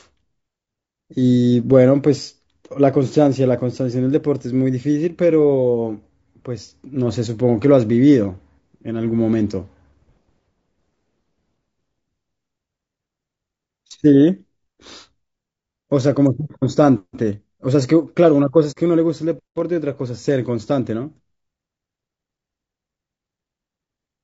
Y bueno, pues la constancia, la constancia en el deporte es muy difícil, pero pues no sé, supongo que lo has vivido en algún momento. Sí. O sea, como ser constante. O sea, es que, claro, una cosa es que a uno le gusta el deporte y otra cosa es ser constante, ¿no?